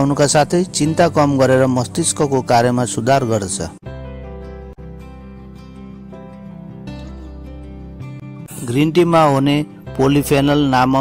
बढाउनुका साथै चिन्ता कम गरेर मस्तिष्कको कार्यमा सुधार गर्छ ग्रिन टीमा हुने पोलिफेनल नामक